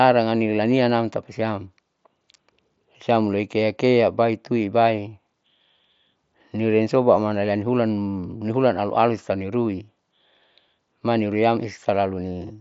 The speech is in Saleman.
sarang anilaniannam tapasiam. siam mulai keakea baitui bai niriumsopa amannanalihulam nihulan alualus taniarui mani ruiyam istalalu ni